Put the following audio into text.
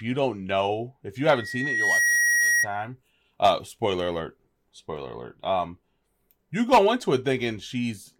you don't know, if you haven't seen it, you're watching it for the first time. Uh, spoiler alert. Spoiler alert. Um, you go into it thinking she's